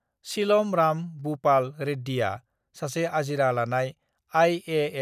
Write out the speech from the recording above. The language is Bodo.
सीलम राम बूपाल रेड्डीआ सासे आजिरा लानाय आईएएस